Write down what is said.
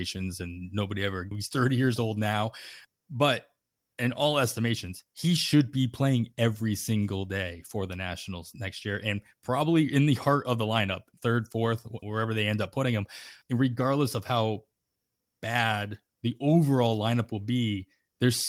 and nobody ever he's 30 years old now. But in all estimations, he should be playing every single day for the Nationals next year and probably in the heart of the lineup, third, fourth, wherever they end up putting him. And regardless of how bad the overall lineup will be, there's